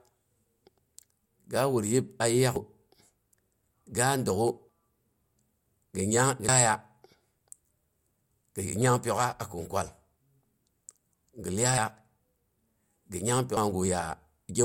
ga wur yib a yiiyaak'u ga dək'u, gi nyang gi lyaiya. Gi nyangpyok a kinkwal, gi lyaiya gi nyangpyok'a maaguya gin